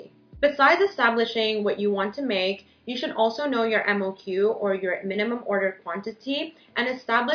Besides establishing what you want to make, you should also know your MOQ or your minimum order quantity and establish